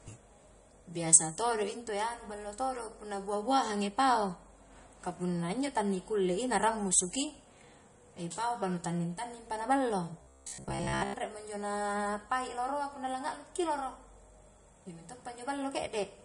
biasa todo intue anu ballo todo punna buah-buahan pao, kah punna injo tannikullei nah rammusuki, paopa nu tanning-tanningpa nah ballo supaya anremo njo na pai loroa punna la ngalokkiloro, iyamintoppa njo ballo kedde.